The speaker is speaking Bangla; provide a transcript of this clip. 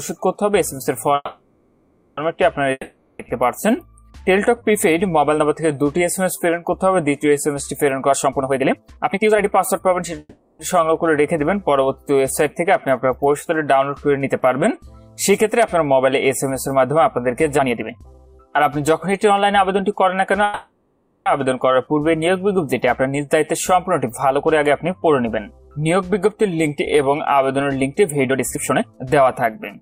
পরিশোধ করতে হবে এস এর ফর্মেটটি আপনারা দেখতে পাচ্ছেন টেলটক প্রিপেড মোবাইল নম্বর থেকে দুটি এস এম এস প্রেরণ করতে হবে দ্বিতীয় এস এম এসটি প্রেরণ করা সম্পূর্ণ হয়ে গেলে আপনি একটি ইউজার আইডি পাসওয়ার্ড পাবেন সেটি সংগ্রহ করে রেখে দেবেন পরবর্তী ওয়েবসাইট থেকে আপনি আপনার পরিশোধটা ডাউনলোড করে নিতে পারবেন সেক্ষেত্রে আপনার মোবাইলে এস এম এস এর মাধ্যমে আপনাদেরকে জানিয়ে দেবে আর আপনি যখন এটি অনলাইনে আবেদনটি করেন না কেন আবেদন করার পূর্বে নিয়োগ বিজ্ঞপ্তিটি আপনার নিজ দায়িত্বের সম্পূর্ণটি ভালো করে আগে আপনি পড়ে নেবেন নিয়োগ বিজ্ঞপ্তির লিঙ্কটি এবং আবেদনের লিঙ্কটি ভিডিও ডিসক্রিপশনে দেওয়া থাকবে